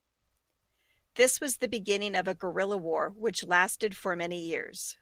This was the beginning of a guerrilla war which lasted for many years.